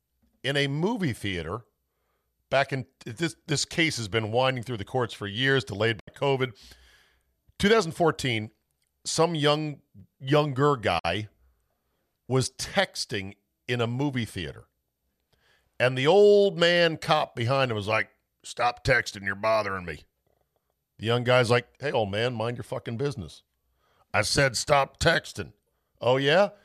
in a movie theater back in this this case has been winding through the courts for years delayed covid 2014 some young younger guy was texting in a movie theater and the old man cop behind him was like stop texting you're bothering me the young guy's like, hey, old man, mind your fucking business. I said, stop texting. Oh, yeah?